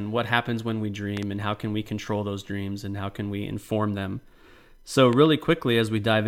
what happens when we dream and how can we control those dreams and how can we inform them. So, really quickly, as we dive